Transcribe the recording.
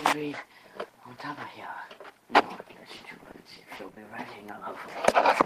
Movie on top of here. No, that's too much. If you'll be riding on hoverboard.